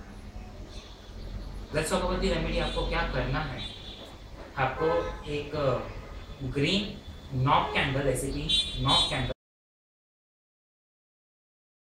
remedy आपको क्या करना है आपको एक ग्रीन नॉक कैंडल ऐसे की नॉक कैंडल आपको